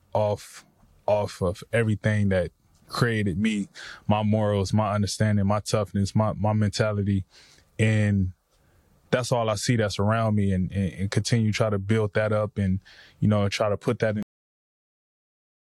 off off of everything that created me, my morals, my understanding, my toughness, my my mentality, and that's all I see that's around me, and and, and continue to try to build that up, and you know try to put that in